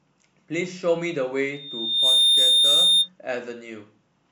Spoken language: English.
please show me the way to Portchester Avenue